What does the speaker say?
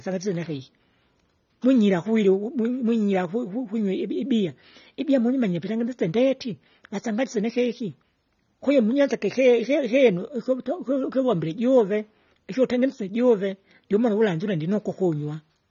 nasyana sila nakeki, mwinyira kuirya uvu mwi- mwinyira fufu fuinywa ibi- ibia. Ibia mulimenye filengenesyendeti, nasanganyisye nikeki, kwahiyo munyazage ike- ike- ikenu ikiuto uku kivombile ijuve, ikiutengenise ijuveuvulanzi une ndinokwa ukunywa.